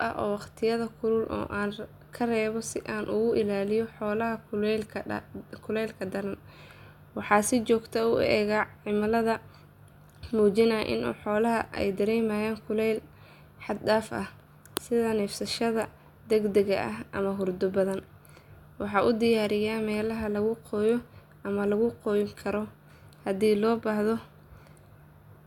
oo waqtiyada kulul aan ka reebo si aan uga ilaaliyo xoolaha kulaylka daran. Waxaan si joogto ah u eegaa calaamadaha muujinaya in xooluhu ay dareemayaan kulayl xad dhaaf ah sida neefsashada degdegga ah ama hurdo badan. Waxaan u diyaariyaa meelaha lagu qoyo ama lagu qoyn karo haddii loo baahdo.